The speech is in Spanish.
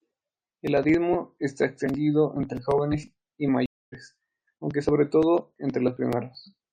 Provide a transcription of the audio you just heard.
El ateísmo está extendido entre jóvenes y mayores, aunque sobre todo entre los primeros.